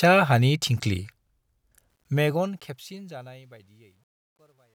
हानि थिंख्लि, मेगन खेबसिन जानाय बायदियै करवाया